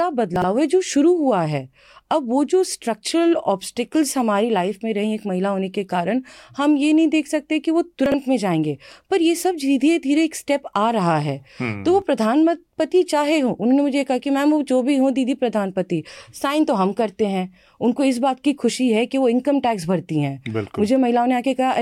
बदलाव है जो शुरू हुआ है अब वो जो स्ट्रक्चरल ऑब्स्टिकल्स हमारी लाइफ में रहे एक महिला होने के कारण हम ये नहीं देख सकते कि वो तुरंत में जाएंगे पर ये सब धीरे धीरे एक स्टेप आ रहा है हम्म। तो वो प्रधानपति चाहे हो उन्होंने मुझे कहा कि मैम वो जो भी हों दीदी प्रधानपति साइन तो हम करते हैं उनको इस बात की खुशी है कि वो इनकम टैक्स भरती हैं मुझे महिलाओं ने आके कहा